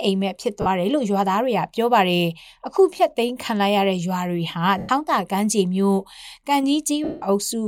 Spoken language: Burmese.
အိမ်မဲ့ဖြစ်သားတယ်လို့ရွာသားတွေကပြောပါတယ်အခုဖြတ်သိမ်းခံလိုက်ရတဲ့ရွာတွေဟာောင်းတာကန်းကြီးမြို့ကန်ကြီးကြီးအုပ်စု